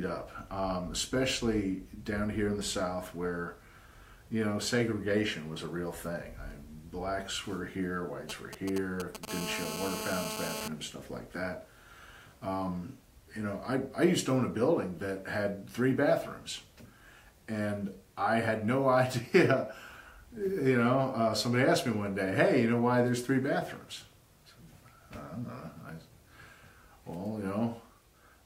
up, um, especially down here in the South where, you know, segregation was a real thing. I, blacks were here, whites were here, didn't show water fountains, bathrooms, stuff like that. Um, you know, I, I used to own a building that had three bathrooms, and I had no idea. You know, uh, somebody asked me one day, "Hey, you know why there's three bathrooms?" I, said, I, well, you know,